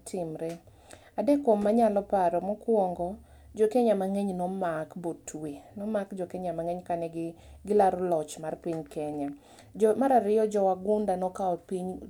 otimore. Adek kuom manyalo paro mokuongo jokenya mangeny nomak motwe, nomak jokenya mangeny kane gilaro loch mar piny Kenya. Mar ariyo jo wagunda ne okao